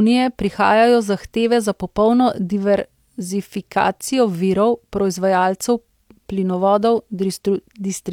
unije prihajajo zahteve za popolno diverzifikacijo virov, proizvajalcev, plinovodov,